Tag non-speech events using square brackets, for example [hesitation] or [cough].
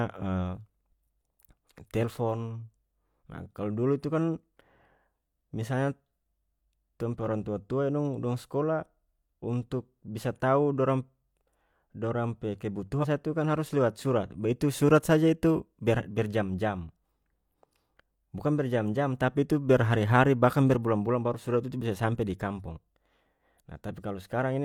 [hesitation] telfon ah kalu dulu itu kan misat tong pe orang tua-tua yang dong- dong skolah untuk bisa tau dorangp- dorang pe kebutuhan saja tu kan harus lewat surat be itu surat saja itu ber a- berjam-jam bukan berjam-jam tapi itu berhari-hari bahkan berbulan-bulan baru surat itu bisa sampe di kampong ah tapi kalu skarang ini